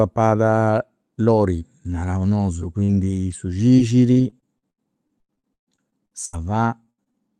papat lori, naraus nosu, quindi su cixiri, sa fà,